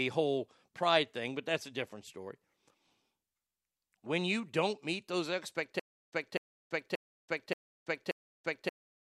whole pride thing, but that's a different story. When you don't meet those expectations get